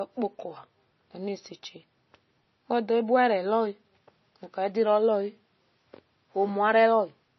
wedokokua onisiena abuweherelale ukdiroloa omuo aro